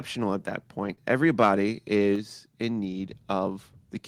exceptional at that point. Everybody is in need of the